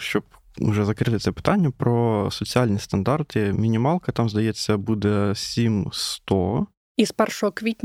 щоб. Вже закрити це питання про соціальні стандарти. Мінімалка там, здається, буде 7100. І з 1 квітня